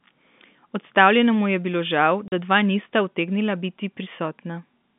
Odstavljenemu je bilo žal, da dva nista utegnila biti prisotna.